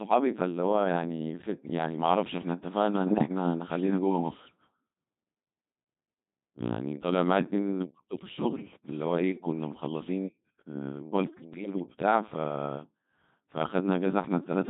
صحابي فاللي هو يعني فك يعني معرفش احنا اتفقنا ان احنا نخلينا جوه مصر يعني طالع معايا اتنين برضو في الشغل اللي هو ايه كنا مخلصين بالك ديل وبتاع ف فاخدنا اجازة احنا التلاتة